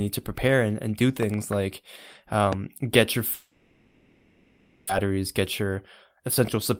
need to prepare and, and do things like um, get your batteries, get your essential